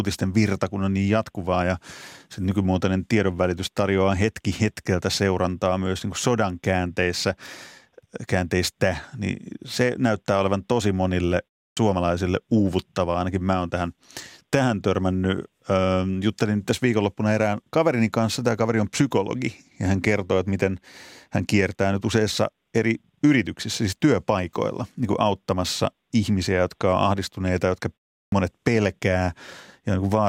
uutisten virta, kun on niin jatkuvaa ja se nykymuotoinen tiedonvälitys tarjoaa hetki hetkeltä seurantaa myös niin kuin sodan käänteissä, käänteistä, niin se näyttää olevan tosi monille suomalaisille uuvuttavaa, ainakin mä oon tähän, tähän törmännyt. Öö, juttelin tässä viikonloppuna erään kaverini kanssa, tämä kaveri on psykologi ja hän kertoo, että miten hän kiertää nyt useissa eri yrityksissä, siis työpaikoilla niin kuin auttamassa ihmisiä, jotka on ahdistuneita, jotka monet pelkää ja niin kuin